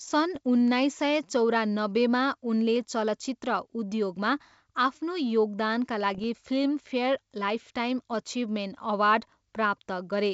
सन् उन्नाइस सय चौरानब्बेमा उनले चलचित्र उद्योगमा आफ्नो योगदानका लागि फिल्मफेयर लाइफटाइम अचिभमेन्ट अवार्ड प्राप्त गरे।